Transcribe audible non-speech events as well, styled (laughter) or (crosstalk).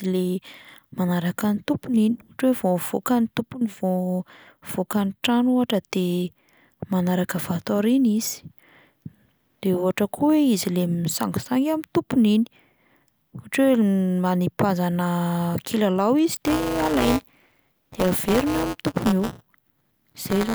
le manaraka ny tompony iny (noise) ohatra hoe vao mivoaka ny tompony, vao mivoaka ny trano ohatra de manaraka avy ato aoriana izy, de ohatra koa hoe izy le misangisangy amin'ny tompony iny, ohatra hoe (hesitation) anipazana kilalao izy de alainy, de averiny eo amin'ny tompony eo, zay izao